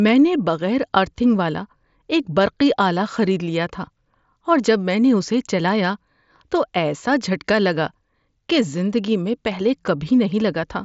میں نے بغیر ارتھنگ والا ایک برقی آلہ خرید لیا تھا اور جب میں نے اسے چلایا تو ایسا جھٹکا لگا کہ زندگی میں پہلے کبھی نہیں لگا تھا۔